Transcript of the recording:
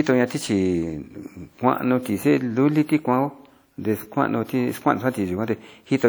njito ña'a tichi kuano ixe luli tii njuan no ndexkuanoti ndekuan tikuan ndejionati